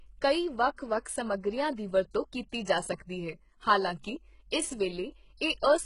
ਕਈ ਵੱਖ-ਵੱਖ ਸਮੱਗਰੀਆਂ ਦੀ ਵਰਤੋਂ ਕੀਤੀ ਜਾ ਸਕਦੀ ਹੈ, ਹਾਲਾਂਕਿ ਇਸ ਵੇਲੇ ਇਹ